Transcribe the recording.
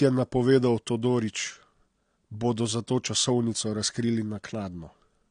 je napovedal Todorić, bodo zato časovnico razkrili naknadno.